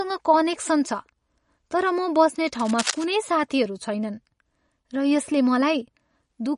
connection छ तर म बस्ने ठाउँमा कुनै साथीहरू छैनन् र यसले मलाई